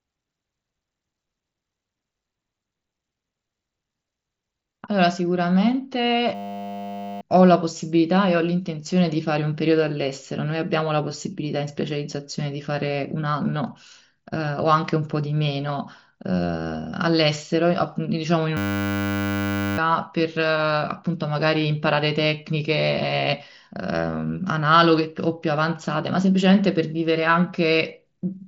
Allora, sicuramente ho la possibilità e ho l'intenzione di fare un periodo all'estero. Noi abbiamo la possibilità in specializzazione di fare un anno eh, o anche un po' di meno eh, all'estero, app- diciamo in analoga per eh, appunto magari imparare tecniche ehm, analoghe o più avanzate, ma semplicemente per vivere anche